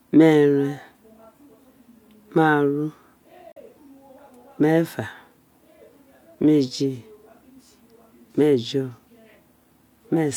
mééren máàru méèfa. méèjé méèjo